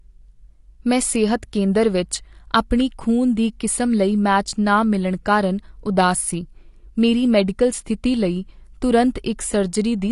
ਮੈਂ ਸਿਹਤ ਕੇਂਦਰ ਵਿੱਚ ਆਪਣੀ ਖ਼ੂਨ ਦੀ ਕਿਸਮ ਲਈ ਮੈਚ ਨਾ ਮਿਲਣ ਕਾਰਨ ਉਦਾਸ ਸੀ। ਮੇਰੀ ਮੈਡੀਕਲ ਸਥਿਤੀ ਲਈ ਤੁਰੰਤ ਇੱਕ ਸਰਜਰੀ ਦੀ